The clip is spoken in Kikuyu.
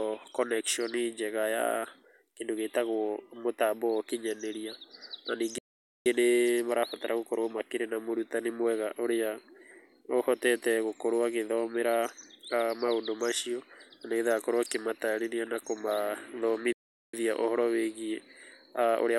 connection njega ya kĩndũ gĩtagwo mũtambo wa ũkinyanĩria. Na ningĩ nĩ marabatara gũkorwo makĩrĩ na mũrutani mwega, ũrĩa ũhotete gũkorũo agĩthomera maũndũ macio, nĩgetha akorũoa akĩmataarĩria na kũmathomithia ũhoro wĩgiĩ ũrĩa